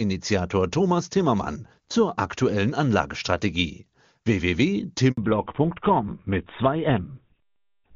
Fondsinitiator Thomas Timmermann zur aktuellen Anlagestrategie. www.timblock.com mit 2m.